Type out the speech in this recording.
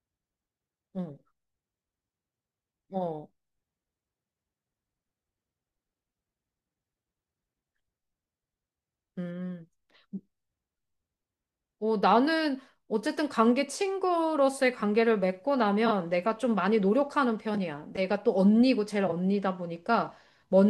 응, 어, 음. 어, 나는 어쨌든 관계 친구로서의 관계를 맺고 나면 내가 좀 많이 노력하는 편이야. 내가 또 언니고 제일 언니다 보니까 먼저